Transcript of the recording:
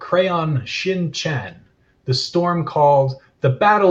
Crayon Shin-chan: The Storm Called: The Battle